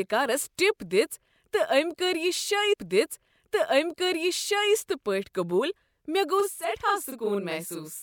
اہلکارس ٹپ دژ تہٕ أمۍ کٔر یہ شایستہ پٲٹھۍ قبوٗل، مےٚ گوٚو سیٹھا سکون محسوس۔